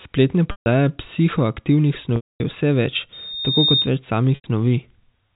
Spletne prodaje psihoaktivnih snovi je vse več, tako kot več samih snovi.